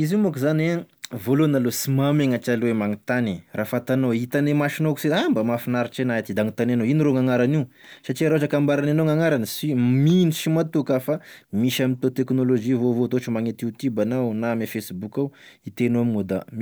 Izy io manko zany a, voalohany aloha sy mahamegnatry aloha e magnontany e, raha fatanao hitan'ny masonao ko se ah mba mafinaritry anahy ity da agnontanianao ino rô gn'agnaranio? Satria raha ohatry ka ambarany anao gn'agnarany s- mino sy mahatoky ah fa misy ame toa teknolojia vaovao toa ohatry magnety youtube anao na ame facebook ao, hitenao moa da